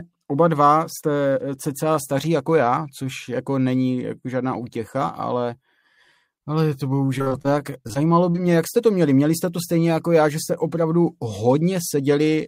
oba dva jste eh, cca staří jako já, což jako není jako žádná útěcha, ale ale je to bohužel tak. Zajímalo by mě, jak jste to měli. Měli jste to stejně jako já, že jste opravdu hodně seděli